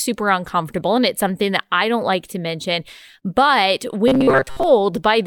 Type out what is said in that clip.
super uncomfortable and it's something that I don't like to mention. But when you are told by